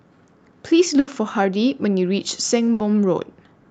Please Look For Hardie when YOU REACH Sembong Road